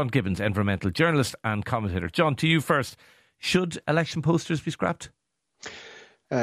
Gibbons, environmental journalist and commentator. John, to you first. Should election posters be scrapped? Uh,